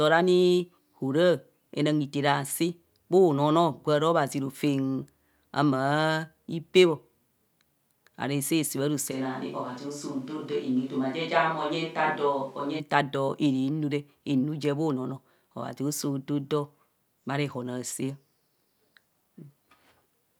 aro ani hora enong hithera asi bhunonoo gwa ra obhazi rofem ama pee bho ara saa sa bharose enani abhazi osoo doo dọọ enu etoma je ja mo onyeng nta adoo onyeng nta odoo ara nu re, enu je bhunonoo obhazi osoo doo dọọ bha rehon asaa i